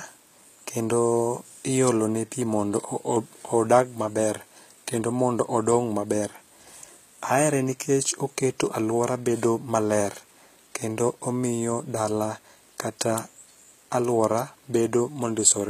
kendo iole ne pi mondo odag maber kendo mondo odong' maber, aere nikech oketo aluora bedo maler kendo omiyo dala kata aluora bedo mondisore.